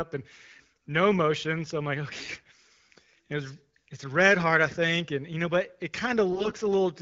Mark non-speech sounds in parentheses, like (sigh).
and no emotion. So I'm like, (laughs) okay. It was it's a red heart, I think, and you know, but it kind of looks a little